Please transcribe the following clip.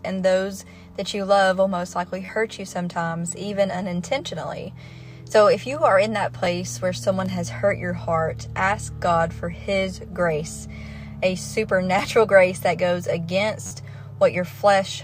and those that you love will most likely hurt you sometimes, even unintentionally. So, if you are in that place where someone has hurt your heart, ask God for His grace, a supernatural grace that goes against what your flesh